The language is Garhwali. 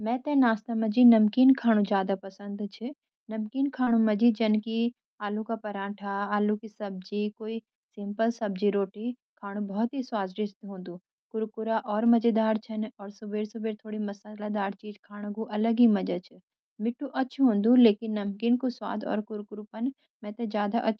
मेते नास्ता माजी नमकीन खानु जादा पसंद छ। जन की आलू का परांठा, आलू की सब्जी, कुई सिंपल सब्जी रोटी खानू बहुत ही स्वादिष्ट होंदु। कुरकुरा और मजेदार छ न और सुबेर सुबेर थोड़ी मसलदार चीज खान कू अलग ही मजा छा। मिठू अच्छु होंदु लेकिन नमकीन कू स्वाद और कुक्कुरु पन मेते ज्यादा